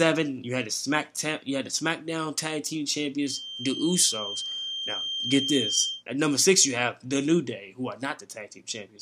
seven, you had the Smack ta- you had the SmackDown Tag Team Champions, the Usos. Now get this. At number six, you have the New Day, who are not the Tag Team Champions,